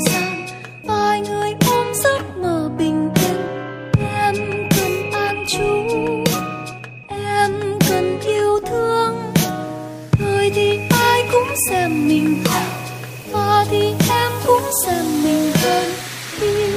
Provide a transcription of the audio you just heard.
xem mình thật và thì em cũng xem